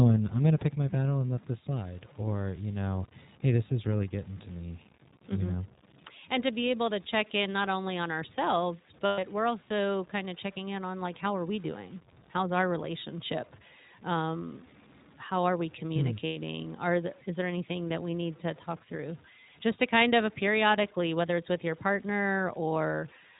going, I'm going to pick my battle and let this slide, or, you know, hey, this is really getting to me, mm-hmm. you know? And to be able to check in not only on ourselves, but we're also kind of checking in on, like, how are we doing? How's our relationship? Um, how are we hmm. communicating mm. are there is there anything that we need to talk through just to kind of periodically whether it's with your partner or